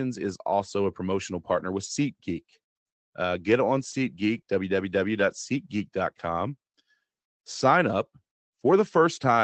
is also a promotional partner with SeatGeek. Uh, get on SeatGeek, www.seatgeek.com. Sign up for the first time